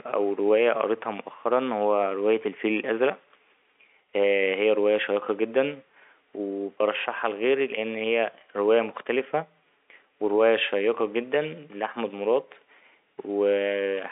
أو رواية قريتها مؤخرا هو رواية الفيل الأزرق هي رواية شيقة جدا وبرشحها لغيري لأن هي رواية مختلفة ورواية شيقة جدا لأحمد مراد وهتعجبك